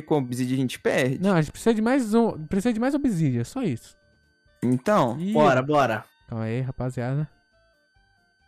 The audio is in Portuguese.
com obsidian, a gente perde. Não, a gente precisa de mais um, precisa de mais obsidian, só isso. Então, bora, bora. Calma aí, rapaziada.